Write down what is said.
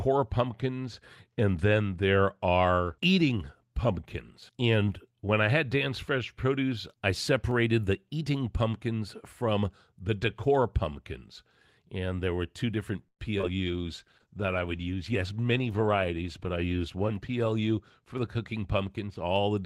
decor pumpkins, and then there are eating pumpkins. And when I had Dan's Fresh Produce, I separated the eating pumpkins from the decor pumpkins. And there were two different PLUs that I would use. Yes, many varieties, but I used one PLU for the cooking pumpkins, all the